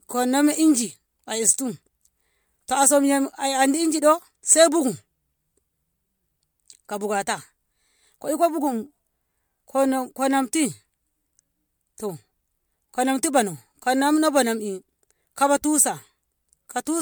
ko nami inji a estu ka'aso Andi inji 'do Sai bugu kobugata ko iko bugu ko konamti to konamti bano ko namno banoi'e kaba tusa ko